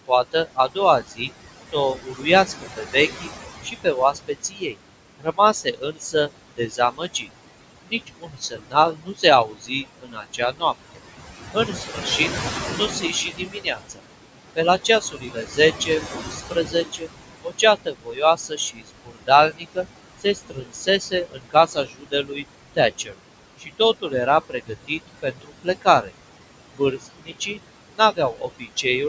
poată a doua zi să o uluiască pe Becky și pe oaspeții ei. Rămase însă dezamăgit. Nici un semnal nu se auzi în acea noapte. În sfârșit, sosi și dimineața. Pe la ceasurile 10-11, o ceată voioasă și zburdalnică se strânsese în casa judelui Thatcher – și totul era pregătit pentru plecare. Vârstnicii n-aveau obiceiul